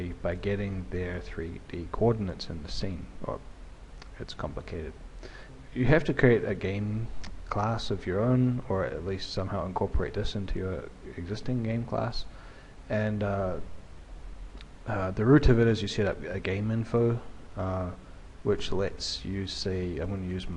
by getting their 3D coordinates in the scene or it's complicated you have to create a game class of your own, or at least somehow incorporate this into your existing game class. And uh, uh, the root of it is you set up a game info, uh, which lets you say, I'm going to use